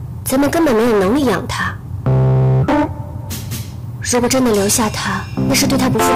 咱们根本没有能力养他。如果真的留下他，那是对他不负